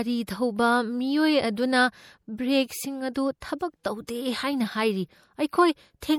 ꯒꯥꯔꯤ ꯊꯧꯕ ꯃꯤꯑꯣꯏ ꯑꯗꯨꯅ ꯕ꯭ꯔꯦꯛꯁꯤꯡ ꯑꯗꯨ ꯊꯕꯛ ꯇꯧꯗꯦ ꯍꯥꯏꯅ ꯍꯥꯏꯔꯤ꯫ ꯑꯩꯈꯣꯏ